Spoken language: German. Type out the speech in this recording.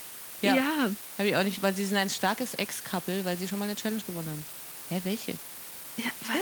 Ja. ja. Habe ich auch nicht, weil sie sind ein starkes Ex-Couple, weil sie schon mal eine Challenge gewonnen haben. Hä, welche? Ja, was?